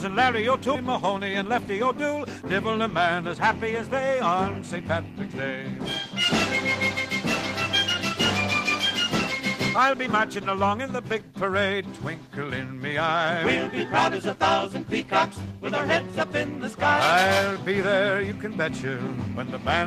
and Larry O'Toole, Mahoney, and Lefty O'Doul, Divil a man as happy as they on St. Patrick's Day. I'll be marching along in the big parade, twinkle in me eye. We'll be proud as a thousand peacocks with our heads up in the sky. I'll be there, you can bet you, when the band